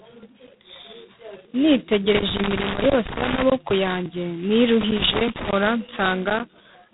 Nitegereza imirimo yose yamaboko yanjye niruhije nkora nsanga